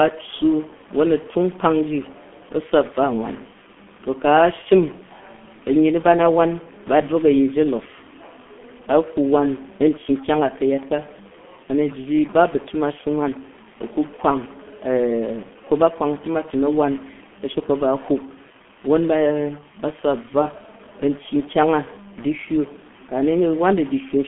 ba tsswo wwon a̱ trunf kpang ji, wwon a̱ su̱ wa bvwa anwan. To ku̱ a shinu in baina wan, ba drok a yet jolop a̱ ku nwan an tyyi nkyang a ka̱yat ka, a̱ ni jji u̱ ba bu tumatur nwan, u̱ ku kwa n ee, ko ba kwan tumers nu a̱ wan, bashekwot ba a̱ huk a̱ wwon bae, a̱ su̱ wabvwa antyyi nkyang a, du̱hyyu, ku̱ a nu wan du du̱hyyu